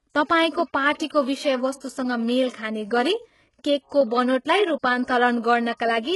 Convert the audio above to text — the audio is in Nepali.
तपाईँको पार्टीको विषयवस्तुसँग मेल खाने गरी केकको बनोटलाई रूपान्तरण गर्नाका निम्ति